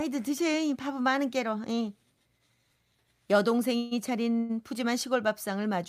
많이들 드세요. 밥은 많은 깨로. 이. 여동생이 차린 푸짐한 시골 밥상을